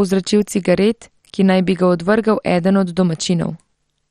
povzročil cigaret, ki naj bi ga odvrgel eden od domačinov.